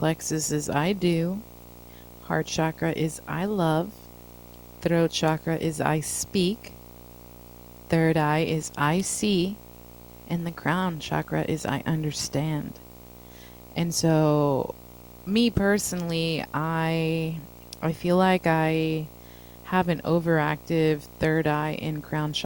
plexus is I do. Heart chakra is I love. Throat chakra is I speak. Third eye is I see. And the crown chakra is I understand. And so, me personally, I I feel like I have an overactive third eye and crown